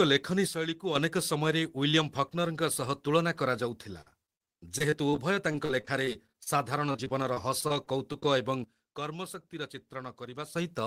ଲେଖନୀ ଶୈଳୀକୁ ଅନେକ ସମୟରେ ୱିଲିୟମ୍ ଫକ୍‍ନର୍‌ଙ୍କ ସହ ତୁଳନା କରାଯାଉଥିଲା, ଯେହେତୁ ଉଭୟ ତାଙ୍କ ଲେଖାରେ ସାଧାରଣ ଜୀବନର ହସ, କୌତୁକ ଏବଂ କର୍ମଶକ୍ତିର ଚିତ୍ରଣ କରିବା ସହିତ